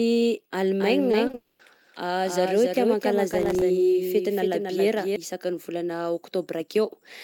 Allemagne ah, zareo tia mankalaza ny fetina labiera isaka ny volana oktobra akeo,